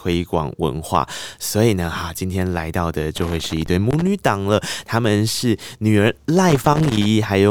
推广文化，所以呢哈，今天来到的就会是一对母女档了。他们是女儿赖芳怡，还有